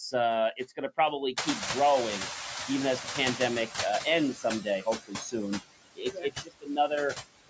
uh it's going to probably keep growing even as the pandemic uh, ends someday, hopefully soon. It's yeah. it's just another